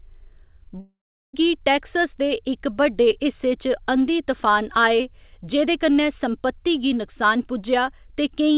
गी टेक्सस दे इक बड्डे हिस्से च अंधी तफान आए, जेह्कन्नै संपत्ति गी नुकसान पुज्जेआ ते केइयें